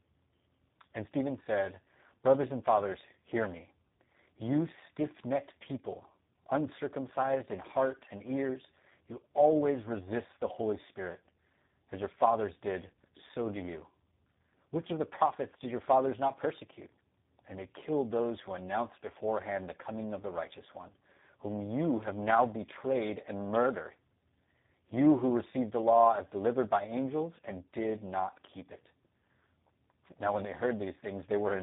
And Stephen said, Brothers and fathers, hear me. You stiff necked people, uncircumcised in heart and ears, you always resist the Holy Spirit. As your fathers did, so do you. Which of the prophets did your fathers not persecute? And they killed those who announced beforehand the coming of the righteous one, whom you have now betrayed and murdered you who received the law as delivered by angels and did not keep it. Now, when they heard these things, they were